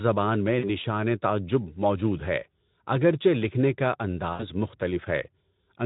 زبان میں نشان تعجب موجود ہے، اگرچہ لکھنے کا انداز مختلف ہے۔